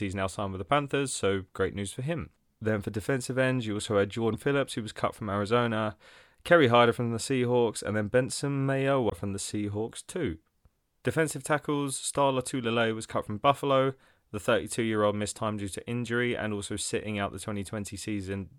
he's now signed with the Panthers, so great news for him. Then for defensive ends, you also had Jordan Phillips, who was cut from Arizona. Kerry Hyder from the Seahawks, and then Benson Mayowa from the Seahawks too. Defensive tackles, Star Lotulelei was cut from Buffalo. The 32 year old missed time due to injury and also sitting out the 2020 season